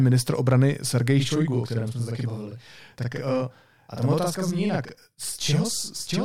ministr obrany Sergej Šojgu, o kterém jsme se taky bavili. Tak eh, a ta moje otázka zní jinak. Z čeho, z čeho